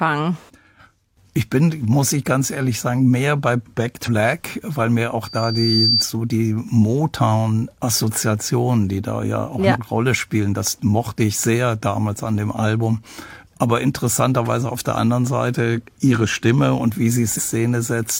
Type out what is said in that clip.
anfangen. Ich bin, muss ich ganz ehrlich sagen, mehr bei Back Black, weil mir auch da die, so die Motown-Assoziationen, die da ja auch ja. eine Rolle spielen, das mochte ich sehr damals an dem Album aber interessanterweise auf der anderen Seite ihre Stimme und wie sie es Szene setzt,